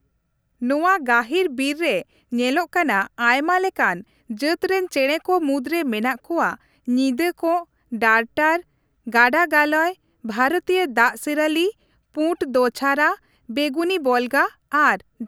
ᱱᱚᱣᱟ ᱜᱟᱹᱦᱤᱨ ᱵᱤᱨ ᱨᱮ ᱧᱮᱞᱚᱜ ᱠᱟᱱᱟ ᱟᱭᱢᱟ ᱞᱮᱠᱟᱱ ᱡᱟᱹᱛᱨᱮᱱ ᱪᱮᱬᱮ ᱠᱚ ᱢᱩᱫᱽᱨᱮ ᱢᱮᱱᱟᱜ ᱠᱚᱣᱟ ᱧᱤᱫᱟᱹ ᱠᱚᱸᱜ, ᱰᱟᱨᱴᱟᱨ, ᱜᱟᱰᱟ ᱜᱟᱞᱚᱭ, ᱵᱷᱟᱨᱚᱛᱤᱭᱚ ᱫᱟᱜ ᱥᱤᱨᱟᱹᱞᱤ, ᱯᱩᱰ ᱫᱳᱪᱷᱟᱨᱟ, ᱵᱮᱜᱩᱱᱤ ᱵᱚᱞᱜᱟ ᱟᱨ